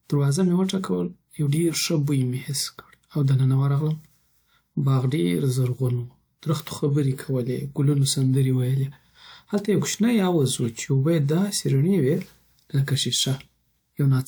دروازه مې وټکول، یو ډير ښه بوی مې حس کړ، او دننه ورغلم باغ ډېر زرغون ؤ، درختو خبرې کولې، ګلونو سندرې ویلی هلته یو کوشنی حوض ؤ چې اوبه داسی روڼې وی لکه ښیښه یونا